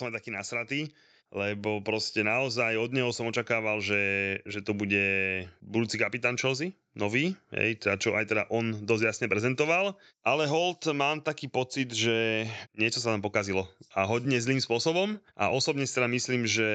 som aj taký nasratý, lebo proste naozaj od neho som očakával, že, že to bude budúci kapitán Chelsea, nový, hej, teda čo aj teda on dosť jasne prezentoval, ale Holt mám taký pocit, že niečo sa tam pokazilo a hodne zlým spôsobom a osobne si teda myslím,